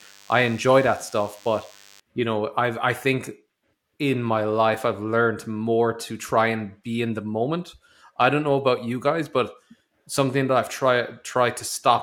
i enjoy that stuff but you know i've i think in my life i've learned more to try and be in the moment i don't know about you guys but something that I've tried tried to stop